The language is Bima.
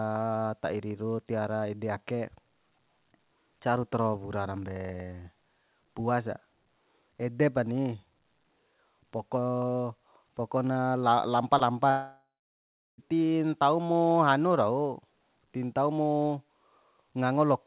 tiara ta'i riru tiara ede ake caru taroa wura rambe puasa ede pa ni poko pokona lampa lampa ti ntau mo hanu rau ti ntau mu ngango loko